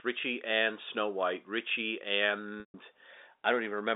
Richie and Snow White. Richie and I don't even remember.